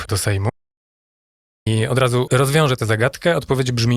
do Sejmu. I od razu rozwiążę tę zagadkę. Odpowiedź brzmi